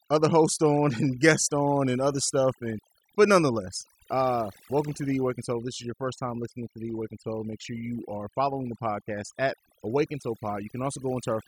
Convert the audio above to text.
other hosts on and guests on and other stuff. And but nonetheless, uh, welcome to the Awakened Soul. If this is your first time listening to the Awakened Soul. Make sure you are following the podcast at Awakened Soul Pod. You can also go into our